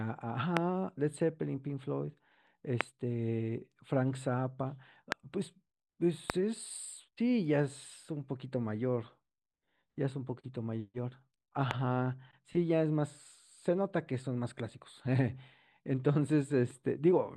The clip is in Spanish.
a ajá, Led Zeppelin, Pink Floyd, este, Frank Zappa. Pues, pues es, sí, ya es un poquito mayor. Ya es un poquito mayor. Ajá, sí, ya es más, se nota que son más clásicos. Entonces, este, digo,